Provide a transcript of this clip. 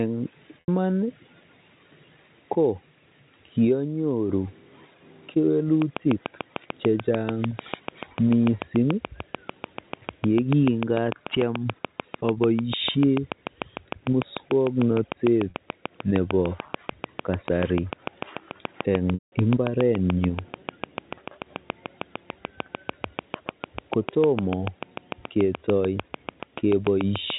Eng iman ko kionyoru kewelutik chechang mising yekingatiem oboishen muswoknotet nebo kasari en imbarenyun kotomo ketoi keboishen